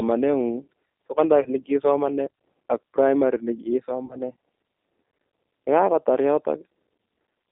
somanengung, Secondary nekiisomonen ak primary nekiisomonen, yekakotar yotok